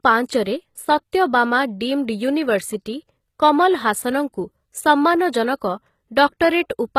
ପାଞ୍ଚରେ, 'Sathyabama deemed university' Kamal ହାସନ୍‌ଙ୍କୁ ସମ୍ମାନଜନକ 'ଡକ୍ଟରେଟ'